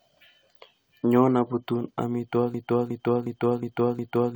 Nyon aputun amitwogik